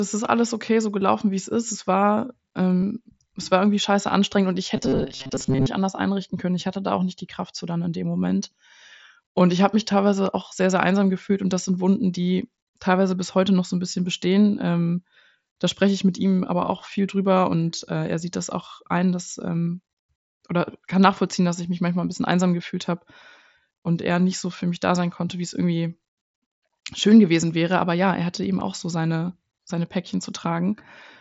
das ist alles okay, so gelaufen, wie es ist. Es war, ähm, es war irgendwie scheiße anstrengend und ich hätte, ich hätte es mir nicht anders einrichten können. Ich hatte da auch nicht die Kraft zu dann in dem Moment. Und ich habe mich teilweise auch sehr, sehr einsam gefühlt und das sind Wunden, die teilweise bis heute noch so ein bisschen bestehen. Ähm, da spreche ich mit ihm aber auch viel drüber und äh, er sieht das auch ein, dass ähm, oder kann nachvollziehen, dass ich mich manchmal ein bisschen einsam gefühlt habe und er nicht so für mich da sein konnte, wie es irgendwie schön gewesen wäre. Aber ja, er hatte eben auch so seine, seine Päckchen zu tragen